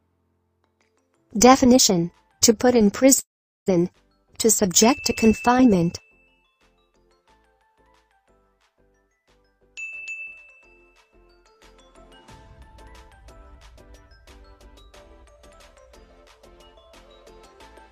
definition to put in prison to subject to confinement